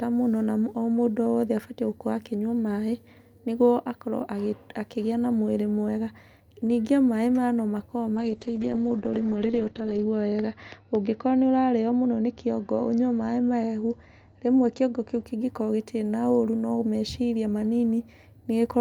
mũno na o mũndũ wothe abatiĩ gũkorwo akĩnyua maĩ nĩguo akorwo akĩgĩa na mwĩrĩ mwega. Ningĩ o maĩ maya no makoragwo magĩteithia mũndũ rĩmwe rĩrĩa ũtaraigua wega. Ũngĩkorwo nĩ ũrarĩo rĩmwe nĩ kĩongo, ũnyue maĩ mahehu, rĩmwe kĩongo kĩu kĩngĩkorwo gĩtirĩ na ũũru no meciria manini, nĩ gĩkoragwo